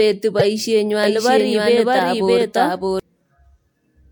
kobeti boishet nywa nebo reibet ab borto.